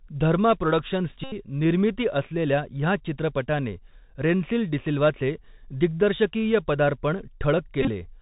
धर्मा प्रॉडक्शन्सची निर्मिती असलेल्या ह्या चित्रपटाने रेन्सिल डिसिल्व्हाचे दिग्दर्शकीय पदार्पण ठळक केले